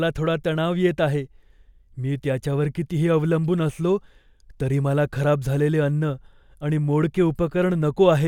थोडा तणाव येत आहे, मी त्याच्यावर कितीही अवलंबून असलो तरी मला खराब झालेले अन्न आणि मोडके उपकरण नको आहे.